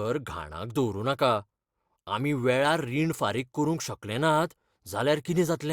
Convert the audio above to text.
घर घाणाक दवरुनाका. आमी वेळार रीण फारीक करूंक शकले नात जाल्यार कितें जातलें?